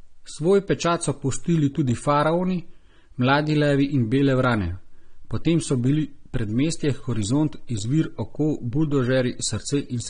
Svoj pečat so pustili tudi Faraoni, Mladi levi in Bele vrane, potem so bili Predmestje, Horizont, Izvir, Oko, Buldožerji, Srce in